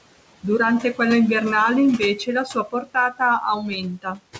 Durante quella invernale, invece, la sua portata aumenta.